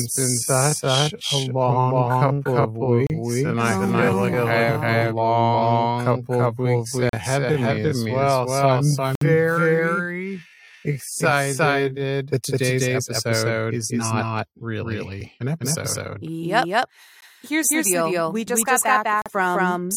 been such a long couple of weeks, and oh I feel like God. I have a long couple of weeks ahead of me as well. So I'm very excited that today's episode is not really an episode. Yep. Here's the deal. We just got back from